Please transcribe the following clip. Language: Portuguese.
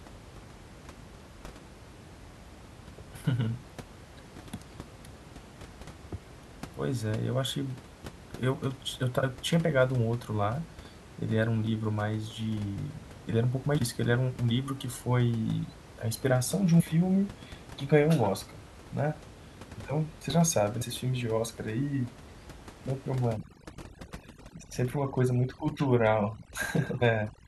Pois é, eu achei Eu, eu, ti- eu, ta- eu tinha pegado um outro lá. Ele era um livro mais de. Ele era um pouco mais difícil, que ele era um, um livro que foi a inspiração de um filme que ganhou um Oscar, né? Então, você já sabe, Esses filmes de Oscar aí, sempre uma, sempre uma coisa muito cultural, né?